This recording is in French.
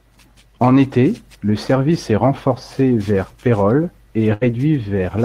En été, le service est renforcé vers Pérols, et réduit vers